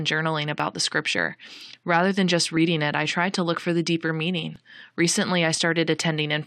and journaling about the scripture. Rather than just reading it, I tried to look for the deeper meaning. Recently, I started attending in